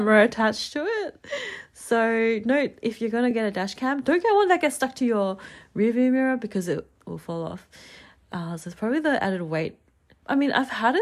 attached to it. So note if you're gonna get a dash cam, don't get one that gets stuck to your rearview mirror because it will fall off. Uh, so it's probably the added weight. I mean, I've had it